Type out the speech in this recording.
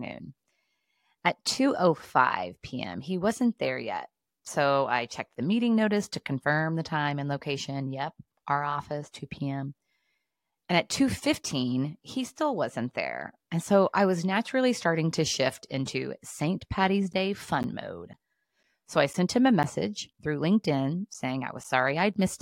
afternoon. At 2:05 p.m., he wasn't there yet. So I checked the meeting notice to confirm the time and location. Yep, our office 2 p.m. And at 2:15, he still wasn't there. And so I was naturally starting to shift into St. Patty's Day fun mode. So I sent him a message through LinkedIn saying I was sorry I'd missed